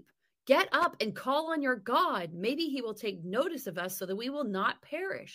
Get up and call on your God. Maybe he will take notice of us so that we will not perish.